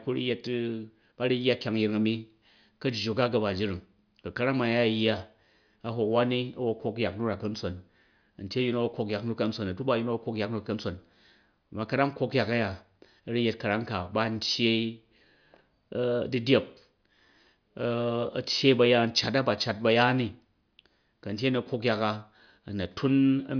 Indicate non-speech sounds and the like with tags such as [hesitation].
ku ru yet ba ru yya kyang yring a̱mi ka̱jju ka gaba jring, ku ka̱ram a̱ ya a̱ yya a̱ hok, wani a̱ wo kok yak nuna ka̱ntson, a̱ntye yu ni a̱ kok yak nuna ka̱ntson, a̱tuba yani a̱wo kok yak nuna ka̱ntson, ma ka̱ram kok yak a̱ya a̱ ru yet ka̱ram ka ba n tyyei [hesitation] du̱dyep [hesitation] a̱ tyyei ba̱yaan cat a ba cat ba̱yaan ni, ku̱ a̱ntye a̱ni a̱ kok yaka a̱ nu tun